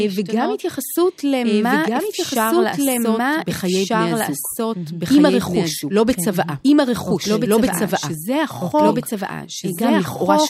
להשתנות, אה, וגם התייחסות למה אפשר לעשות בחיי בני הזוג. עם הרכוש, לא כן. בצוואה. אוקיי. לא בצוואה, שזה החוק